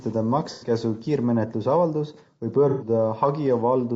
esitada maksekäsu kiirmenetluse avaldus või pöörduda hagiavaldusega